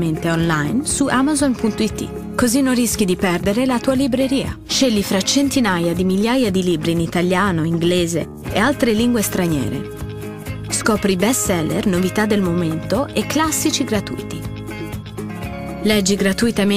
online su amazon.it. Così non rischi di perdere la tua libreria. Scegli fra centinaia di migliaia di libri in italiano, inglese e altre lingue straniere. Scopri bestseller, novità del momento e classici gratuiti. Leggi gratuitamente